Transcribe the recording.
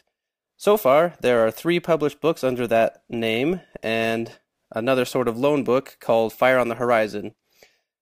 So far, there are three published books under that name and another sort of lone book called Fire on the Horizon.